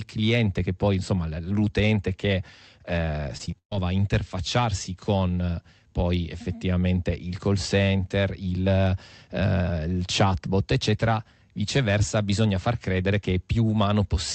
cliente che poi insomma l'utente che eh, si trova a interfacciarsi con eh, poi effettivamente il call center, il, eh, il chatbot eccetera viceversa bisogna far credere che è più umano